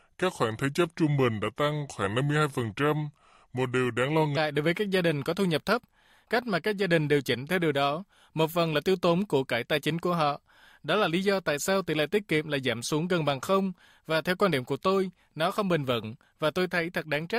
Các khoản thế chấp trung bình đã tăng khoảng 52%, một điều đáng lo ngại đối với các gia đình có thu nhập thấp – Cách mà các gia đình điều chỉnh theo điều đó, một phần là tiêu tốn của cải tài chính của họ. Đó là lý do tại sao tỷ lệ tiết kiệm lại giảm xuống gần bằng không, và theo quan điểm của tôi, nó không bền vững, và tôi thấy thật đáng trách